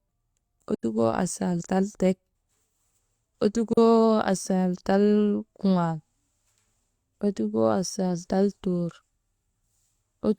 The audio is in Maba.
attukoo asaal tal tek, attukoo asaal tal kuŋaal, attukoo asaal tal ku attukoo asaal tuŋaal, attukoo asaal tal tuur,